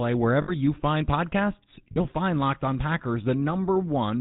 Play. Wherever you find podcasts, you'll find Locked on Packers, the number one